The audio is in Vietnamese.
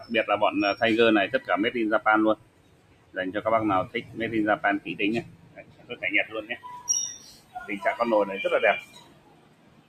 biệt là bọn ờ, Tiger này tất cả made in Japan luôn dành cho các bác nào thích made in Japan kỹ tính nhé Đấy, rất cả Nhật luôn nhé tình trạng con nồi này rất là đẹp